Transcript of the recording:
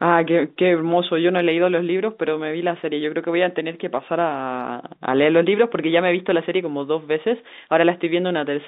Ah, qué, qué hermoso. Yo no he leído los libros, pero me vi la serie. Yo creo que voy a tener que pasar a, a leer los libros porque ya me he visto la serie como dos veces. Ahora la estoy viendo una tercera